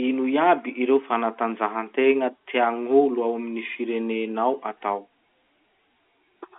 Ino iaby ireo fanatanjahategna tiagn'olo ao amin'ny firenanao atao?